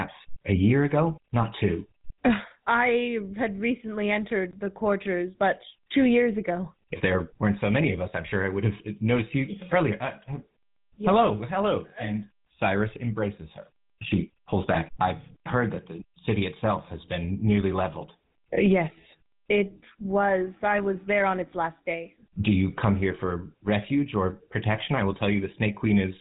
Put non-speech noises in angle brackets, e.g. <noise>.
perhaps a year ago, not two. I had recently entered the quarters, but two years ago. If there weren't so many of us, I'm sure I would have noticed you <laughs> earlier. Uh, uh, yes. Hello, hello. And Cyrus embraces her. She pulls back. I've heard that the city itself has been nearly leveled. Yes, it was. I was there on its last day. Do you come here for refuge or protection? I will tell you the Snake Queen is